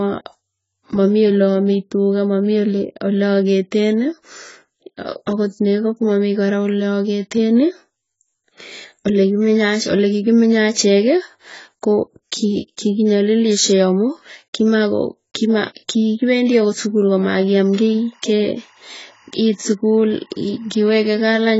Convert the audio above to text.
mamii oleame tuga, mamii oleageteni akot nego komamii kora oleageteni. Olikikiminye acheki, ko kikinyalili ochei amuu kimako kima kikipendii akot sukul komakiam kiiy. Ke iit sukul ngiweke kaa lunch